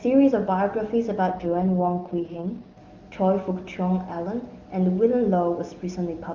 series of biographies about Joanna Wong Quee Heng Choe Fook Cheong Alan and Willin Low was recently